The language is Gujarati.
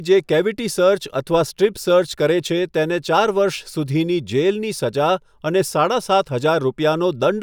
જે કેવિટી સર્ચ અથવા સ્ટ્રીપ સર્ચ કરે છે તેને ચાર વર્ષ સુધીની જેલની સજા અને સાડા સાત હજાર રૂપિયાનો દંડ